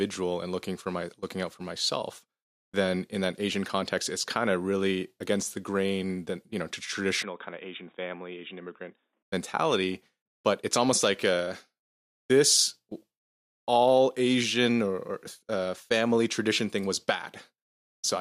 individual and looking for my looking out for myself, then in that Asian context, it's kind of really against the grain that you know to traditional kind of Asian family, Asian immigrant mentality but it's almost like a, uh, this all Asian or, or uh, family tradition thing was bad. So I